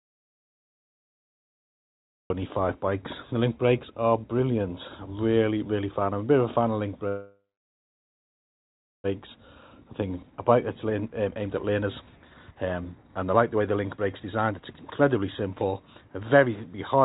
and E5 bikes. The link brakes are brilliant. I'm really, really fan. I'm a bit of a fan of link brakes. I think a bike that's um, aimed at learners um, and I like the way the link brake's designed. It's incredibly simple, very be harder